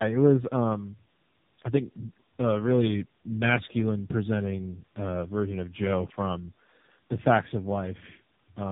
It was, um, I think, a uh, really masculine presenting uh, version of Joe from The Facts of Life,